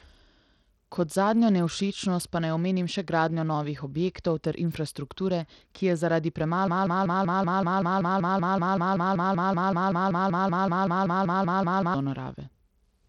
Kot zadnjo nevšečnost pa naj omenim še gradnjo novih objektov ter infrastrukture, ki je zaradi premalo škodo narave.